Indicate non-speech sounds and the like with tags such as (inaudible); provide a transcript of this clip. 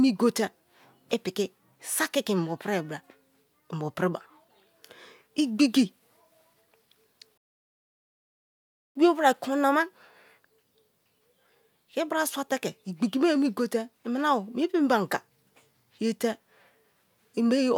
eni gote i piki sati ke inbo prie bra inbo piriba, igbigi (unintelligible) ibrasua te ke igbigi me emi gote iminabo mie pempe anga ye te i beem